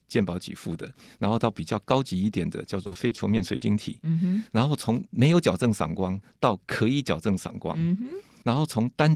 鉴宝几副的，然后到比较高级一点的叫做非球面水晶体，嗯哼，然后从没有矫正散光到可以矫正散光，嗯哼，然后从单